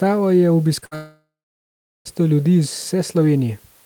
Razstavo je obiskalo sedemsto ljudi iz vse Slovenije.